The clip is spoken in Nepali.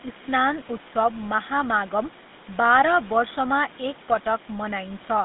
स्नान उत्सव महामागम बाह्र वर्षमा एकपटक मनाइन्छ।